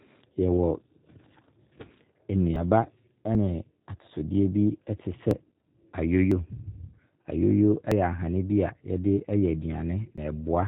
Yɛwɔ nnuane ne atosodeɛ bi te sɛ Ayoyo, Ayoyo yɛ ahane bi a yɛde ɛyɛ aduane, ɛboa